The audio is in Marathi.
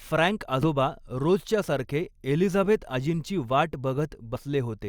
फ्रँक आजोबा रोजच्यासारखे एलिझाबेथ आजींची वाट बघत बसले होते.